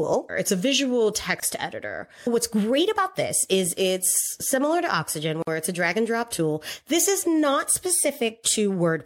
tool. It's a visual text editor. What's great about this is it's similar to Oxygen where it's a drag and drop tool. This is not specific to